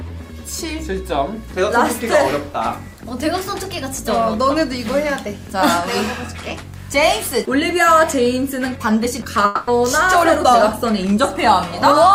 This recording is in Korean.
7. 7점. 대각선 라스가 어렵다. 어 대각선 찾기가 진짜 어, 어렵다. 너네도 이거 해야 돼. 자, 네. 해줄게. 제임스! 올리비아와 제임스는 반드시 가로나 대각선에 인접해야 합니다.